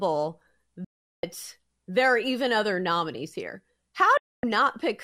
that there are even other nominees here. How not pick